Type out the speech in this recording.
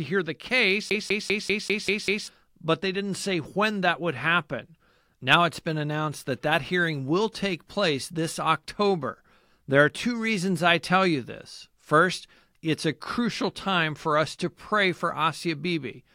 hear the case, but they didn't say when that would happen. Now it's been announced that that hearing will take place this October. There are two reasons I tell you this. First, it's a crucial time for us to pray for Asya Bibi.